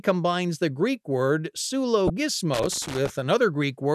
combines the Greek word sullogismos with another Greek